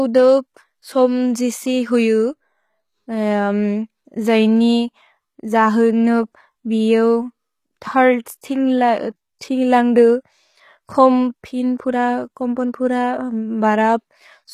सोदोप् सोम्जिसि होएहो। जैनि जहुनुप् बिओ थल्त् तिन्ग्लन्ग्दु कोम्पोन्पुर बरप्